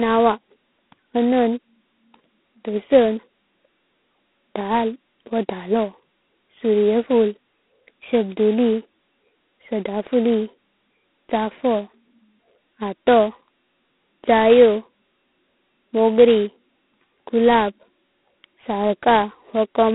नाव, अनता, दासान, धळा वा धळो। सूर्यफुळा, सदाफुली, सभाडूली, चाफो, आतो। जय, जुयो, गुलाबा, सालकम वा